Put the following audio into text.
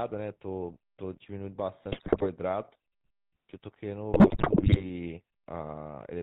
né? Tô, tô diminuindo bastante o carboidrato, que eu tô querendo incluir ah,